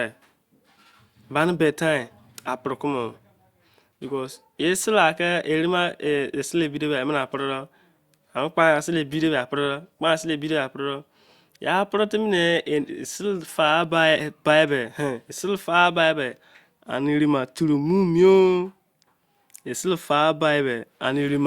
de ya pere timi- ne sele fa bahbe ene ere turu mu mo- sele fa babe. ene ere